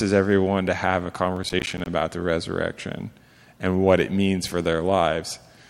everyone to have a conversation about the resurrection and what it means for their lives.